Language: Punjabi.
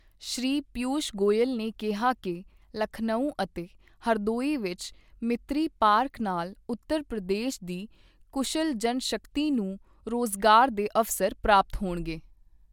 ਸ਼੍ਰੀ ਪੀਯੂਸ਼ ਗੋਇਲ ਨੇ ਕਿਹਾ ਕਿ ਲਖਨਊ ਅਤੇ ਹਰਦੋਈ ਵਿੱਚ ਮਿਤ੍ਰੀ ਪਾਰਕ ਨਾਲ ਉੱਤਰ ਪ੍ਰਦੇਸ਼ ਦੀ ਕੁਸ਼ਲ ਜਨਸ਼ਕਤੀ ਨੂੰ ਰੋਜ਼ਗਾਰ ਦੇ ਅਵਸਰ ਪ੍ਰਾਪਤ ਹੋਣਗੇ